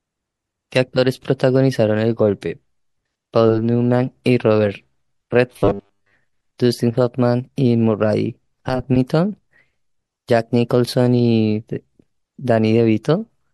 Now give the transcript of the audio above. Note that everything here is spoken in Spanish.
qué actores protagonizaron el golpe? Paul Newman y Robert Redford, Dustin Hoffman y Murray Hamilton, Jack Nicholson y Danny DeVito,